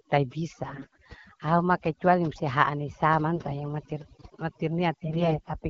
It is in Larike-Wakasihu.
tai bisa haho ma kecuali musea haane musue saa mantae maternia terie tapi